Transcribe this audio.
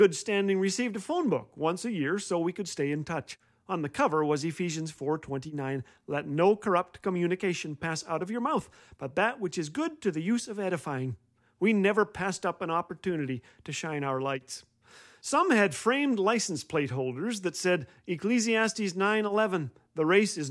good standing received a phone book once a year so we could stay in touch. On the cover was Ephesians 4:29, "Let no corrupt communication pass out of your mouth, but that which is good to the use of edifying." We never passed up an opportunity to shine our lights. Some had framed license plate holders that said Ecclesiastes 9:11, "The race is